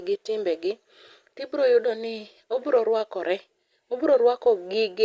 gi timbegi, tibro yudo ni obro rwakore , obro rwako gige